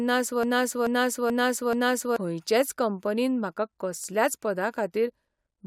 पन्नास वर्सां खंयचेच कंपनीन म्हाका कसल्याच पदाखातीर